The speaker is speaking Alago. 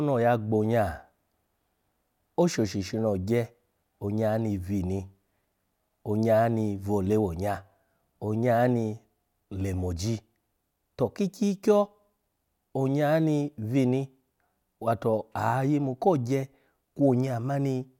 kuno oya gbo onya, oshoshi shino ogye onya ni vini, onya ni vole wonya, onya ni lemoji. To ki ikyikyo onya ni vini wato ayimu kogye kwo onya mani